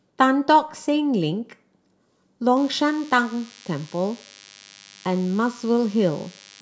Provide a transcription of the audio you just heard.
Tan Tock Seng Link Long Shan Tang Temple and Muswell Hill